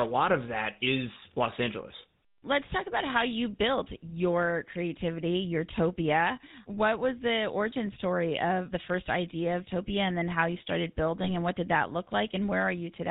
a lot of that is Los Angeles. Let's talk about how you built your creativity, your Topia. What was the origin story of the first idea of Topia and then how you started building and what did that look like and where are you